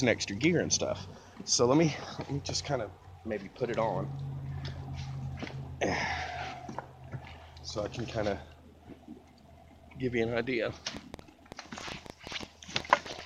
and extra gear and stuff. So let me, let me just kind of maybe put it on so I can kind of give you an idea.